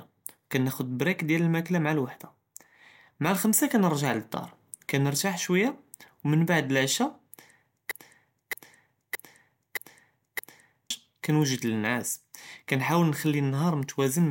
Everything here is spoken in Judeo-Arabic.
קנאחד בריק דיאל אלמאקלה מע אלוואחדה, מע אלחמסה קנרג'ע ללדר קנרתאח שוייה ו מן בדא אלעשא אלחדאש קנווגד ללנעאס קנהאול נכלי אלנהאר מטוואזן